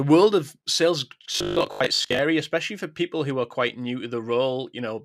world of sales suddenly got quite scary, especially for people who are quite new to the role. You know,